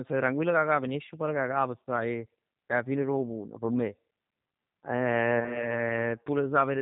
staj tranquill cà cap, te ne esci for cà cap, stai 'a fine dò munn p' me. E pure sapere